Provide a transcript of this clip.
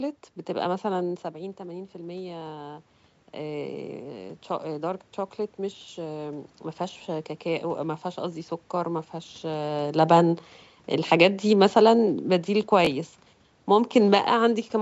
شوكليت بتبقى مثلا 70 80% دارك شوكليت مش آه، ما فيهاش كاكاو ما فيهاش قصدي سكر ما فيهاش آه، لبن الحاجات دي مثلا بديل كويس ممكن بقى عندي كم